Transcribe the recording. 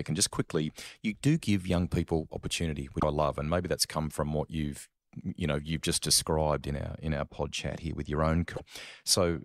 Just quickly, you do give young people opportunity, which I love, and maybe that's come from what you've you know you've just described in our in our pod chat here with your own So,